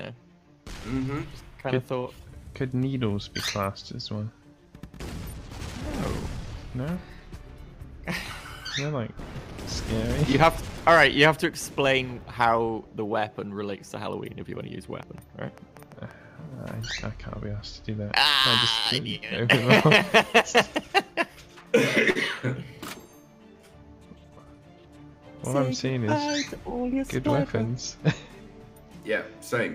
know. Mm-hmm. Kind of thought. Could needles be classed as one? No. No. They're like scary. You have. To, all right, you have to explain how the weapon relates to Halloween if you want to use weapon, right? I, I can't be asked to do that. Ah, I just All I'm seeing is good weapons. yeah, same.